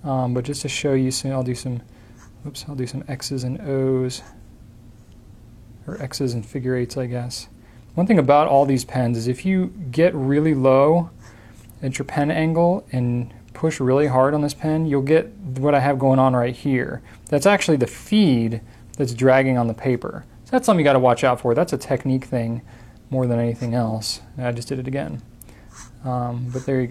Um, but just to show you, so I'll do some, oops, I'll do some X's and O's, or X's and figure eights, I guess. One thing about all these pens is if you get really low at your pen angle and push really hard on this pen, you'll get what I have going on right here. That's actually the feed that's dragging on the paper. So that's something you gotta watch out for. That's a technique thing more than anything else. I just did it again. Um, but there you